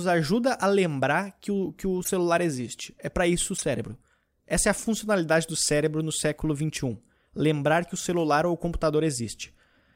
ajuda a lembrar que o, que o celular existe. É para isso o cérebro. Essa é a funcionalidade do cérebro no século XXI. Lembrar que o celular ou o computador existe.